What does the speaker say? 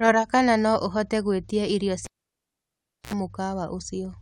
Rora kana no ũhote gũĩtĩa ĩrĩo mũkawa ũcĩo